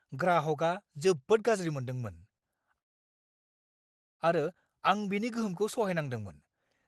ग्राहकआ जोबोद गाज्रि मोनदोंमोन आरो आं बेनि गोहोमखौ सहायनांदोंमोन